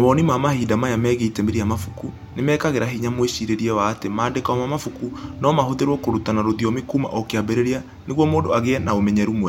Mawoni ma mahinda maya megiĩ itemi rĩa mabuku nĩ mekagĩra hinya mwĩcirĩrie wa atĩ maandĩko ma mabuku no mahũthĩrũo kũrutana rũthiomi kuuma o kĩambĩrĩria nĩguo mũndũ agĩe na ũmenyeru